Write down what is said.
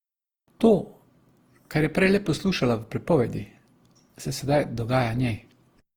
To, kar je prej le poslušala v pripovedi, se sedaj dogaja njej.